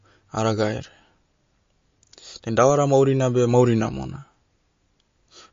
haragaere. Dain davara maurina beh mauri namona.